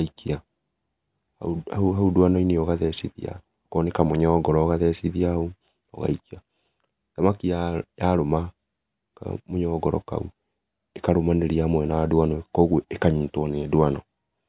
ũgaikia hau hau ndwano-inĩ ũgathecithia, okorwo nĩ kamũnyongoro ũgathecithia haũ ũgaikia. Thamaki yarũma kamũnyongoro kaũ ĩkarũmanĩria hamwe na ndwano kogwo ĩkanyitwo nĩ ndwano,